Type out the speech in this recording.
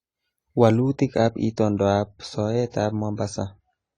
walutik ab itondoab soetab mombasa